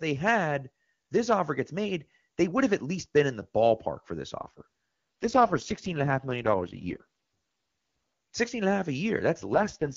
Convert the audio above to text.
they had this offer gets made, they would have at least been in the ballpark for this offer. This offer is sixteen and a half million and a half million dollars a year. 16 and a half a year. That's less than